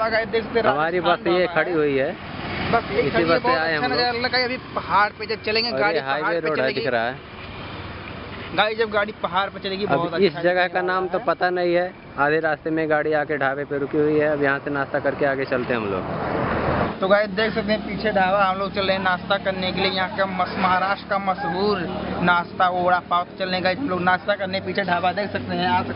guys देख सकते हमारी बस ये खड़ी हुई है बस ये अच्छा रहा है अभी पहाड़ पे जब चलेंगे गाड़ी हाईवे रोड दिख रहा है गाड़ी जब गाड़ी पहाड़ पर चलेगी बहुत अच्छा इस जगह का नाम तो पता नहीं है आधे रास्ते में गाड़ी आके ढाबे पे रुकी हुई है अब यहाँ से नाश्ता करके आगे चलते हैं हम लोग तो गाय देख सकते हैं पीछे ढाबा हम लोग चल रहे हैं नाश्ता करने के लिए यहाँ का महाराष्ट्र का मशहूर नाश्ता ओड़ा पाव तो चलने हम लोग नाश्ता करने पीछे ढाबा देख सकते हैं आ